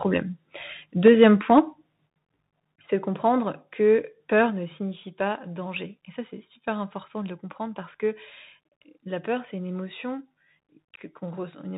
problème. Deuxième point, c'est de comprendre que peur ne signifie pas danger. Et ça, c'est super important de le comprendre parce que la peur, c'est une émotion qu'on ressent. Une